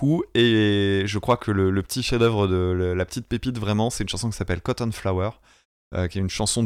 beaucoup. Et je crois que le, petit chef-d'œuvre de la petite pépite, vraiment, c'est une chanson qui s'appelle Cotton Flower. qui est une chanson